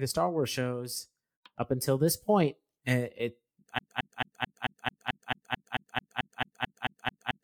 the Star Wars shows up until this point. It, eh, it I that